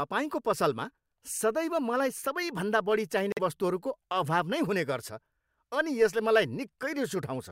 तपाईँको पसलमा सदैव मलाई सबैभन्दा बढी चाहिने वस्तुहरूको अभाव नै हुने गर्छ अनि यसले मलाई निकै रिस उठाउँछ।